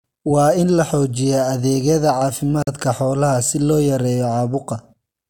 Waa in la xoojiyaa adeegyada caafimaadka xoolaha si loo yareeyo caabuqa.